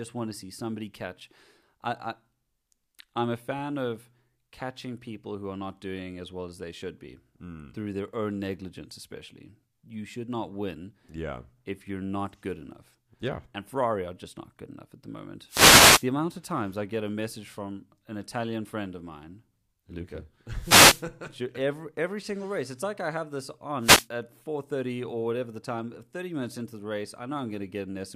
just want to see somebody catch. I, I I'm a fan of catching people who are not doing as well as they should be mm. through their own negligence, especially. You should not win. Yeah. If you're not good enough. Yeah. And Ferrari are just not good enough at the moment. Yeah. The amount of times I get a message from an Italian friend of mine Luca. every every single race. It's like I have this on at 4:30 or whatever the time. 30 minutes into the race, I know I'm going to get an SMS